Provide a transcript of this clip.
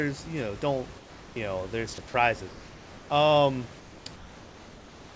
there's you know don't you know there's surprises." Um,